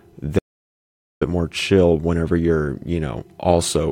they're bit more chill whenever you're, you know, also